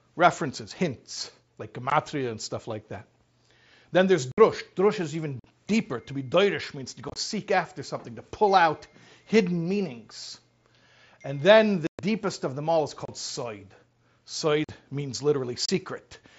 references, hints, like gematria and stuff like that. Then there's drush. Drush is even deeper. To be deirish means to go seek after something, to pull out hidden meanings. And then the deepest of them all is called soid. Soid means literally secret,